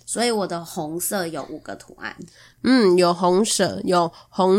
所以我的红色有五个图案，嗯，有红蛇，有红